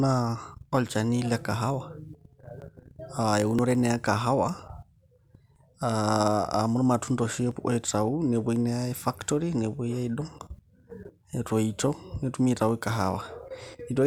naa olchani le kahawa aa eunore naa e kahawa aa amu irmatunda oshi aitau nepuoi neyai factory nepuoi aidong etoito netumi aitayu kahawa[CS nitoki